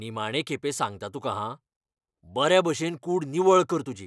निमाणे खेपे सांगता तुकां, हां. बरे भशेन कूड निवळ कर तुजी.